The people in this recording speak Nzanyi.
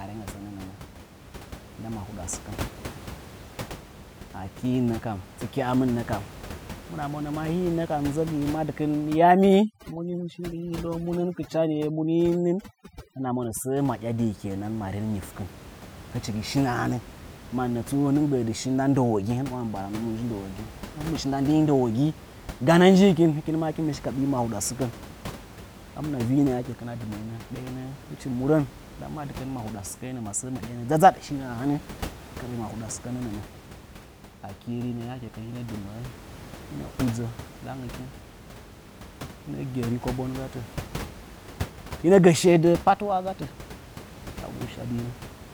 rengə sənə nəə nda mahiɗa sɨkən. Akɨ nə kam, tsɨkya'amɨn hɨmɨna monə, yam hɨ nə ja nzəgɨ madɨkɨn mu nɨn kɨchanye, mu nɨ shiriyi? Hɨna monə səə maɗyadɨ ke nan manin nyifkɨn. Hɨchi nɨ shin a hana, mannə tsu hɨn mɨ shi nda ndawoginyi, hɨ mɨ uya baranu mu nji ndənogi. nda ndɨ ndəwogi ganən nə kam hɨkin mɨ shi ka ɓɨ mahuɗa sɨkən. Hɨmina vɨnə a dima'əinə a ɓeinə ndəinə mahuɗa sɨkə ka hɨchi murən nda madɨkɨngən. Dzadzaɗ shiye a hanə ka ɓe mahuɗa sɨkənə nə'ə. Akɨ nɨ hinɗa ɗɨməə hina udzə, hinəa geri kobon wa gatə, hinɗa gə səə də'ə wa pat gatə kabuu shadɨ nə.